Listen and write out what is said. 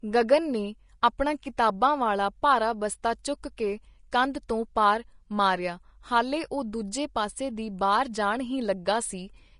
ਗਗਨ ਨੇ ਆਪਣਾ ਕਿਤਾਬਾਂ ਵਾਲਾ ਭਾਰਾ ਬਸਤਾ ਚੁੱਕਕੇ ਕੰਧ ਤੋਂ ਪਾਰ ਮਾਰਿਆ ਹਾਲੇ ਉਹ ਦੂਜੇ ਪਾਸੇ ਦੀ ਬਾਹਰ ਜਾਣ ਹੀ ਲੱਗਾ ਸੀ